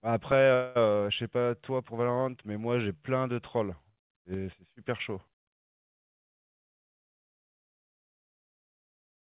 Après, euh, je sais pas toi pour Valorant, mais moi, j'ai plein de trolls. Et C'est super chaud.